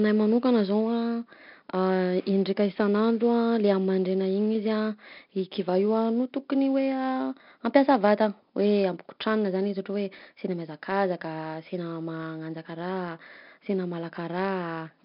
aminahy manokana zao indraika isanandro a le amin'ny mandraina iny izy io kiva io a no tokony hoe a ampiasa vatana hoe ampikotranina zany izy ohatra hoe asiana miazakazaka asiana manandaka raha asiana malaka raha